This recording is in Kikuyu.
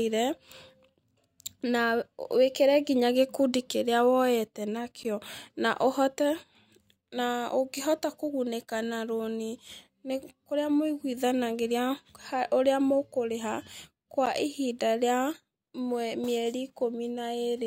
na wĩkĩre nginya gĩkundi kĩrĩa woete nakĩo. Na ũkĩhota kũgunĩka na rũni, nĩ kũrĩa mũiguithanagĩria ũrĩa mũkũrĩha, kwa ihinda rĩa mĩeri ikũmi na ĩĩrĩ.